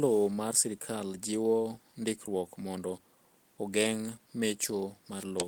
lowo mar sirkal jiwo ndikruok mondo oongeng' mecho mar lowo